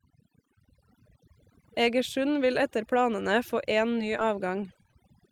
Egersund vil etter planene få én ny avgang.